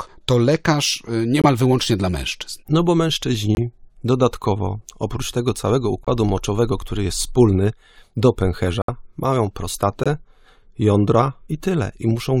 to lekarz y, niemal wyłącznie dla mężczyzn? No bo mężczyźni dodatkowo, oprócz tego całego układu moczowego, który jest wspólny do pęcherza, mają prostatę, jądra i tyle. I muszą